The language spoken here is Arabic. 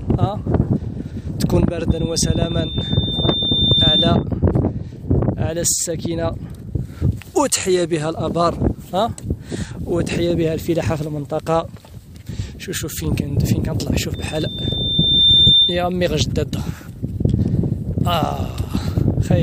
أه؟ تكون بردا وسلاما على على السكينه وتحيا بها الابار ها آه، وتحيا بها الفلاحة في المنطقة شوف شوف فين كنت فين كنطلع شوف بحال يا امي غجدد اه خيرة